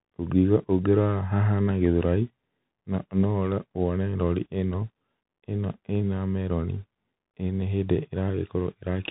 ũngirora hahana Gĩthurai no ũrore wone rori ĩno ĩna meroni na nĩ hĩndĩ ĩragĩkorwo